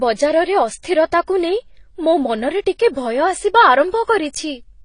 ବଜାରରେ ଅସ୍ଥିରତାକୁ ନେଇ ମୋ' ମନରେ ଟିକେ ଭୟ ଆସିବା ଆରମ୍ଭ କରିଛି।